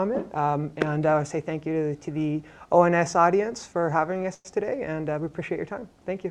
Amit, um, and uh, say thank you to the, to the, ONS audience for having us today, and uh, we appreciate your time. Thank you.